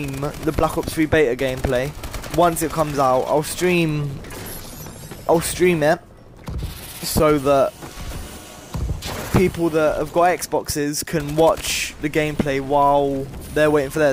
the Black Ops 3 beta gameplay. Once it comes out, I'll stream I'll stream it so that people that have got Xboxes can watch the gameplay while they're waiting for theirs